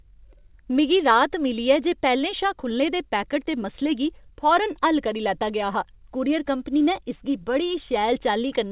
मिगी राहत मिली ऐ जे पैह्लें शा खु'ल्ले दे पैकट दे मसले गी फौरन हल्ल करी लैता गेआ हा। कूरियर कंपनी ने इसगी बड़ी शैल चाल्ली कन्नै